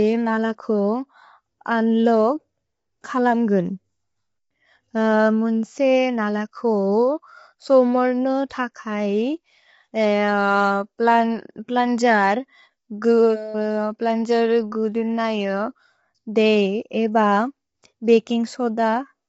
नलको अन्लोग् खलन्गुन्। मुन्से नलको सोमोर्नो थकै प्लन्जर् गुदुन् नैओ दे एब बकिन्ग् सोद